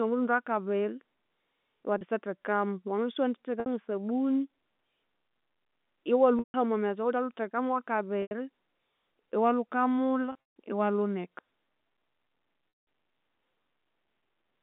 omurundi wakabiri, iwathasyathekamu. Wamabya isiwendithekamu esabuni iwalwiha mwamaghetse awawulyalhuthekamu awakabiri iwalhukamulha iwalhunika